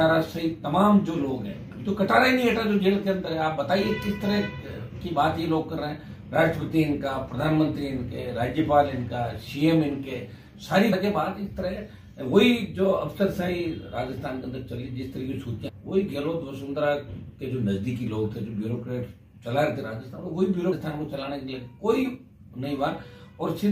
कटारा सहित तमाम जो लोग हैं तो कटारा ही नहीं हटा जो जेल के अंदर है आप बताइए किस तरह की बात ये लोग कर रहे हैं राष्ट्रपति इनका प्रधानमंत्री इनके राज्यपाल इनका सीएम इनके सारी के बाद इस तरह वही जो अफसरशाही राजस्थान के अंदर चली जिस तरह की सूचियां वही गहलोत वसुंधरा के जो नजदीकी लोग थे जो ब्यूरोक्रेट चला रहे थे राजस्थान को वही ब्यूरोक्रेट राजस्थान को चलाने के लिए कोई नहीं बात और सीधा